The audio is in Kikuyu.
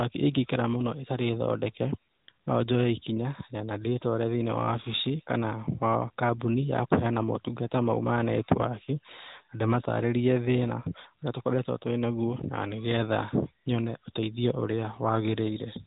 ĩngĩikara mũno ĩtarĩ thondeke, no njoye ikinya na ndĩĩtware thĩĩnĩ wa wabici kana kambũni ya kũheana motungata mau ma netiwaki, ndĩmataarĩrie thĩĩna ũrĩa tũkoretwo twĩ naguo na nĩ getha nyone ũteithio ũrĩa wagĩrĩire.